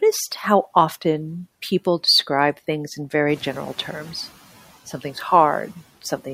noticed how often people describe things in very general terms? Something's hard, something's